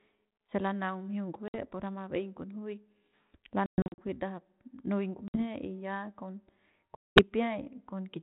se lanaung mjiung ngujue pus rama baeiñ kunjuy lanaung kujuy ndajap nuy ngumje y ya con kipiay y con